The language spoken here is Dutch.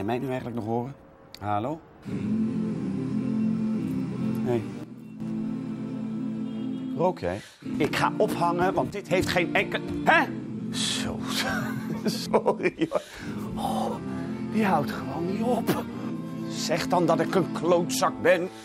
mij nu eigenlijk nog horen? Hallo? Hey. Rook jij? Ik ga ophangen, want dit heeft geen enkel... Hè? Zo. Sorry hoor. Oh, die houdt gewoon niet op. Zeg dan dat ik een klootzak ben.